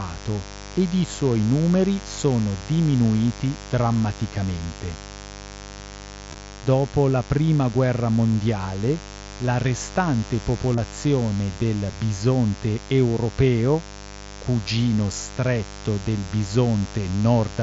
cacciato ed i suoi numeri sono diminuiti drammaticamente. Dopo la Prima Guerra Mondiale, la restante popolazione del bisonte europeo cugino stretto del bisonte